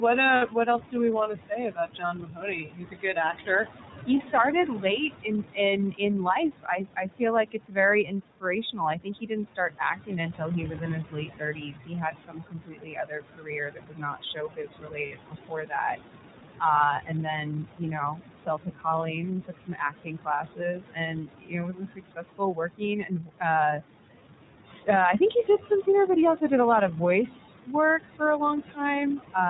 what uh, what else do we want to say about John Mahoney? He's a good actor. He started late in in in life. I I feel like it's very inspirational. I think he didn't start acting until he was in his late 30s. He had some completely other career that was not showbiz related before that. Uh, and then you know felt a calling, took some acting classes, and you know was a successful working and uh, uh, I think he did some theater, but he also did a lot of voice work for a long time.